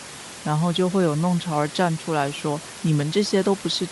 然后就会有弄潮儿站出来说：“你们这些都不是正